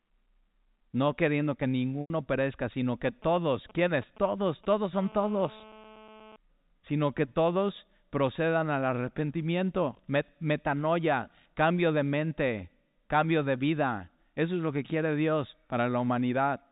No queriendo que ninguno perezca, sino que todos, ¿quiénes? Todos, todos son todos. Sino que todos procedan al arrepentimiento, metanoia, cambio de mente, cambio de vida, eso es lo que quiere Dios para la humanidad.